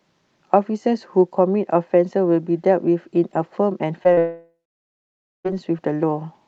officers who commit offences will be dealt with in A firm and fair accordance with the law